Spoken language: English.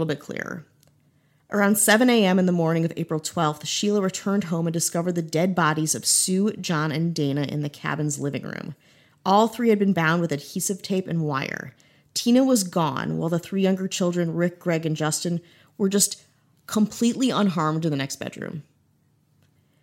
bit clearer. Around 7 a.m. in the morning of April 12th, Sheila returned home and discovered the dead bodies of Sue, John, and Dana in the cabin's living room. All three had been bound with adhesive tape and wire. Tina was gone, while the three younger children, Rick, Greg, and Justin, were just completely unharmed in the next bedroom.